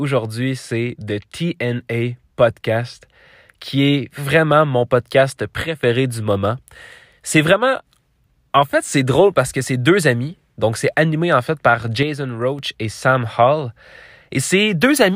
aujourd'hui, c'est The TNA Podcast, qui est vraiment mon podcast préféré du moment. C'est vraiment... En fait, c'est drôle parce que c'est deux amis. Donc c'est animé en fait par Jason Roach et Sam Hall. Et c'est deux amis